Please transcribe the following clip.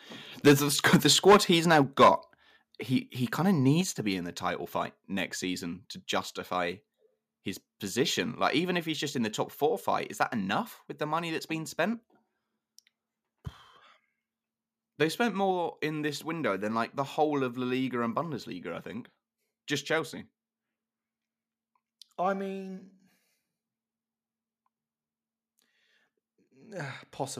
The the, the squad he's now got, he he kind of needs to be in the title fight next season to justify his position. Like even if he's just in the top four fight, is that enough with the money that's been spent? They spent more in this window than like the whole of La Liga and Bundesliga, I think. Just Chelsea. I mean, possibly,